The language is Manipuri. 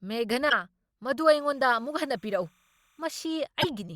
ꯃꯦꯘꯅꯥ, ꯃꯗꯨ ꯑꯩꯉꯣꯟꯗ ꯑꯃꯨꯛ ꯍꯟꯅ ꯄꯤꯔꯛꯎ꯫ ꯃꯁꯤ ꯑꯩꯒꯤꯅꯤ!